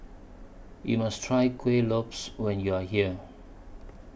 YOU must Try Kueh Lopes when YOU Are here